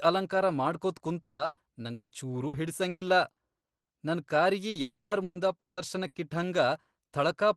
ಅಲಂಕಾರ ಮಾಡ್ಕೋತ್ ಕುಂತ್ರ ನಂಗ ಚೂರೂ ಹಿಡಸಂಗಿಲ್ಲಾ. ನನ್ ಕಾರಿಗಿ ಮುಂದ ಪ್ರದರ್ಶನಕ್ಕಿಟ್ಹಂಗ ಥಳಕಪಳಕಿ